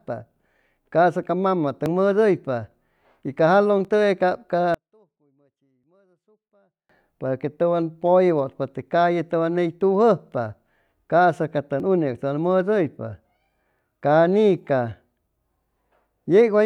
ajpa ca'sa ca mamatʉg mʉdʉypa y ca jalʉn tʉgay cap ca tujcuy mʉchi mʉdʉsucpa para que tʉwan pʉllewʉtpa te calle ney tʉwan ney tujʉjpa ca'sa ca tʉn unehʉga tʉn mʉdʉypa ca'nica yeg way